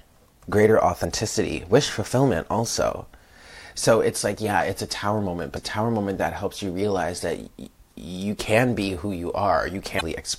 greater authenticity, wish fulfillment also. So it's like yeah, it's a tower moment, a tower moment that helps you realize that y- you can be who you are. You can express